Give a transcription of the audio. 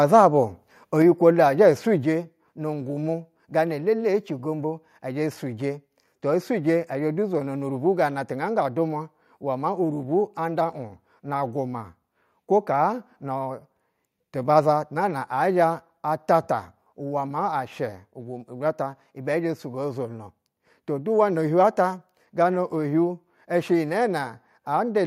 zaba-o, oyikwo la zha esuje no ngumu ganalele eci gombo ɛzhɛ suje esuje ɛ zhɛ du zwo ihu rubu ganana tu nga ga dumwa maa urubwu auda ub na guma kwo kaa nu tuba za nsana ɛzhɛ ɛtata uwɛ ushɛ u ijɛtɛ ibɛ ɛzhɛ o sugo a zwono duwa no hiu ata gana din i shɛ iyi nɛɛ nɛ anda